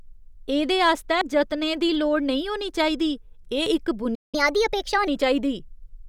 एह्दे आस्तै जतनें दी लोड़ नेईं होनी चाहिदी, एह् इक बुनियादी अपेक्षा होनी चाहिदी।